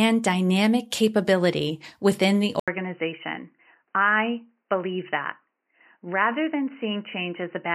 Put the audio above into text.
and dynamic capability within the organization. I believe that. Rather than seeing change as a